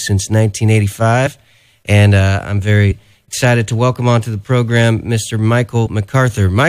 since 1985. And uh, I'm very excited to welcome onto the program Mr. Michael MacArthur. Michael,